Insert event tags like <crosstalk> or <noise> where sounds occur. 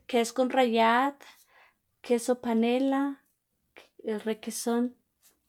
kes guꞌn rayad, keso panela, el rekeson. <noise>